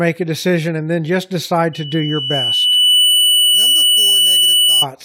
make a decision and then just decide to do your best number four negative thoughts